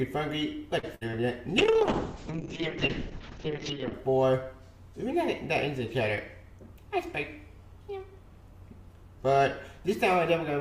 frankly, like for the video, Neil in DMC DMC and um, four, even that that is a character. I expect but this time I definitely